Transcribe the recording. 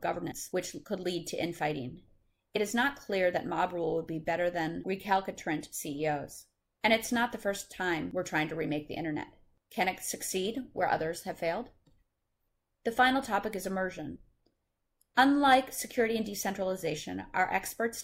governance, which could lead to infighting. It is not clear that mob rule would be better than recalcitrant CEOs. And it's not the first time we're trying to remake the internet. Can it succeed where others have failed? The final topic is immersion. Unlike security and decentralization, our experts